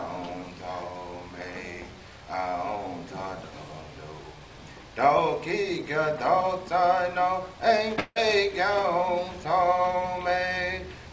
own dog, man. I own ta dog, no. Don't keep your dog tied, no. Ain't play your own